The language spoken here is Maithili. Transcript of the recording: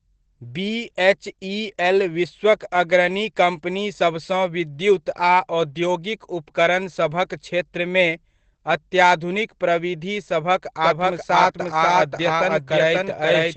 बीएचइएल विश्वक अग्रणी कम्पनीसभसँ विद्युत आ औद्योगिक उपकरणसभक क्षेत्रमे अत्याधुनिक प्रविधिसभक आत्मसात आ अद्यतन करैत अछि।